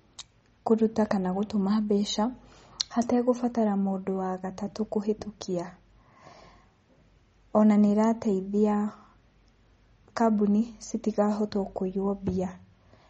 Kũruta kana gũtũma mbeca, hategũbatara mũndũ wa gatatũ kũhĩtũkia. Ona nĩĩrateithia kambũni citikahotwo kũiywo mbia